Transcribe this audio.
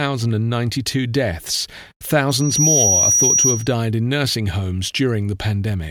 21,092 deaths. Thousands more are thought to have died in nursing homes during the pandemic.